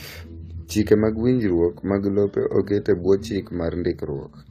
Chike mag winjruok mag lope oket e bwo chik mar ndikruok’.